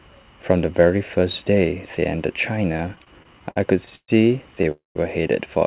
from the very first day they entered China I could see they were headed for